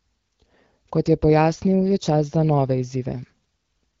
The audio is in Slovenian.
Kot je pojasnil, je čas za nove izzive.